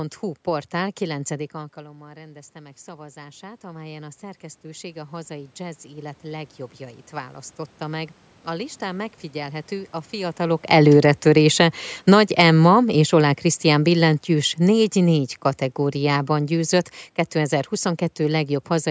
portál 9. alkalommal rendezte meg szavazását, amelyen a szerkesztőség a hazai jazz élet legjobbjait választotta meg. A listán megfigyelhető a fiatalok előretörése. Nagy Emma és Olá Krisztián Billentyűs 4-4 kategóriában győzött 2022 legjobb hazai